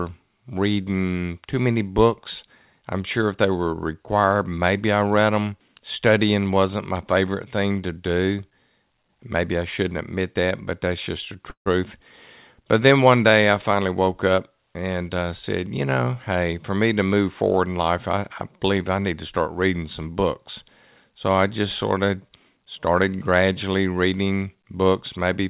reading too many books. I'm sure if they were required, maybe I read them. Studying wasn't my favorite thing to do. Maybe I shouldn't admit that, but that's just the truth. But then one day I finally woke up and uh, said, you know, hey, for me to move forward in life, I, I believe I need to start reading some books. So I just sort of started gradually reading books, maybe